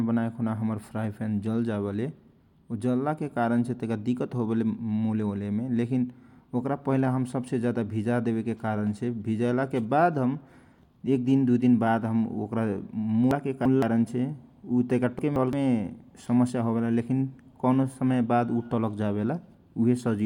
बनाए खुना हमर फ्राई प्यान जल जावेला उ जलला के कारणसे तईका दीकत हो वेले मोले ओलेके लेखिन ओखरा सबछे पहिला भिजा क देला के कारण छे भिजाएला के कारण से एक दुई दिन बाद मोलला के कारण छे तइका टलके मे समय लागेला लेखिन कौने समय उ अपने टलक जावला